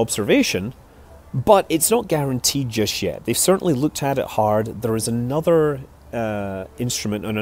observation, but it's not guaranteed just yet. They've certainly looked at it hard. There is another uh, instrument on